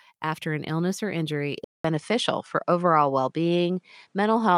after an illness or injury, is beneficial for overall well being, mental